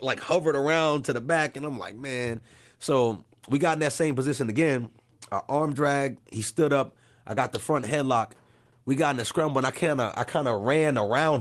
like hovered around to the back, and I'm like, man. So we got in that same position again. Our arm drag. He stood up. I got the front headlock. We got in a scramble, and I kind of I kind of ran around